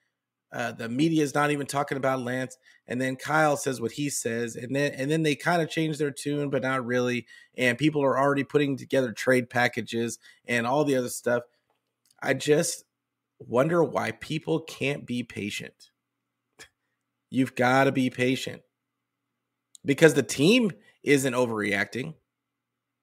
uh, the media is not even talking about Lance. And then Kyle says what he says, and then and then they kind of change their tune, but not really. And people are already putting together trade packages and all the other stuff. I just wonder why people can't be patient. You've got to be patient because the team isn't overreacting.